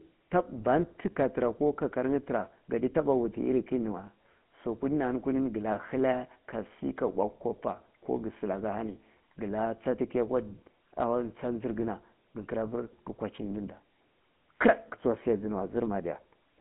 ah ba ti ka tsra ka kakar nye fisra kade taba wuti in kini wey su kulini ahani ada hill aka she ka wa kwapa ko gi silaka ahani gi la chati ki akwa chia njir gina gi ki ra pir gi kwajini ndimda kira gi guwa siya ajini wey zirma diya,